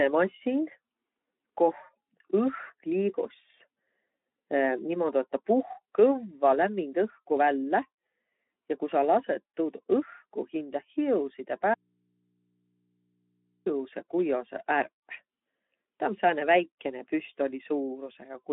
massin, koh õhk liigus niimodu, et tä puhk kõvva lämmind õhku vällä ja ku sa lasõt tuud õhku hindä hiusidõ pääle, hiusõq kuiosõq ärq. Tä om sääne väikene püstoli suurusõ ja